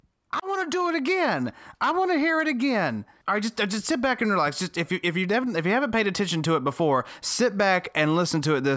I want to do it again. I want to hear it again. All right, just uh, just sit back and relax. Just if you if you haven't if you haven't paid attention to it before, sit back and listen to it this